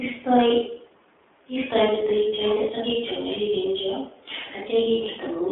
Kiistai metoek sokek chanyalilen atya kibirta ng'ung'unyek